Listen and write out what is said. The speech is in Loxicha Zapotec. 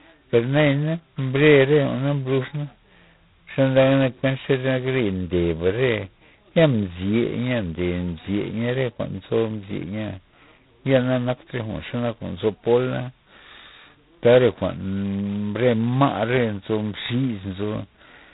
per naya na mbre re jwa'na mblux na xe ndagana kuent ne nak re ndeba re ya mzye nya nde mzye re jwa'n nzo mze nya ya na naktra jwa'n xomod nzo pola ta re jwa'n re ma' nzo mxis nzo-